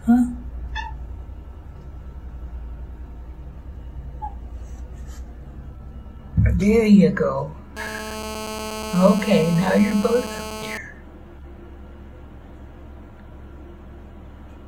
Huh? There you go. Okay, now you're both up there.